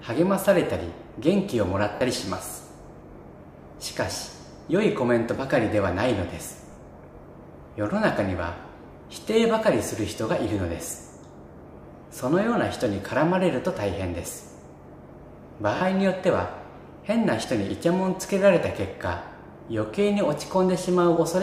励まされたり元気をもらたりしますしかし良いコメントばかりではないのです世の中には否定ばかりする人がいるのですそのような人に絡まれると大変です場合によっては変な人にイチャモンつけられた結果余計に落ち込んでしまう恐れ